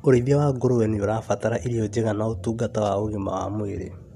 ũrĩithia wa ngũrwe nĩũrabatara irio njega na ũtungata wa ũgima wa mwĩrĩ